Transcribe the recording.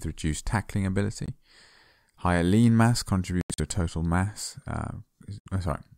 reduced tackling ability, Higher lean mass contributes to a total mass. Uh, sorry.